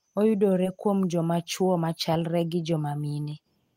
Oyudore kuom joma chuo machalre gi joma mine